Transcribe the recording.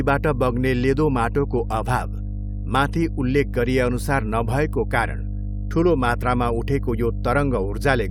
नदीबाट बग्ने लेदो माटोको अभाव, माथि उल्लेख गरिएअनुसार, नभएको कारण ठुलो मात्रामा उठेको यो तरङ्ग ऊर्जाले